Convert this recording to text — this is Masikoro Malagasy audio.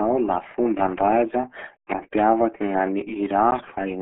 na fomban-draza mampiavaky gn'any Iran hainao?